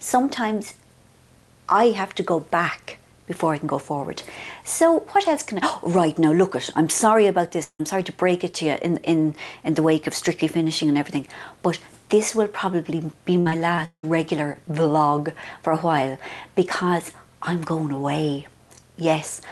sometimes I have to go back before I can go forward. So what else can I, oh, right now look at, I'm sorry about this I'm sorry to break it to you in, in, in the wake of strictly finishing and everything, but this will probably be my last regular vlog for a while because I'm going away. Yes,